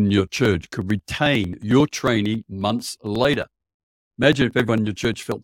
your church could retain your training months later. Imagine if everyone in your church felt